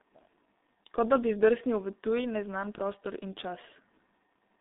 Kot da bi zdrsnil v tuj, neznan prostor in čas.